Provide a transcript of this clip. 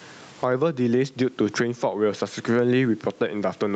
however delays due to train fault were subsequently reported in the afternoon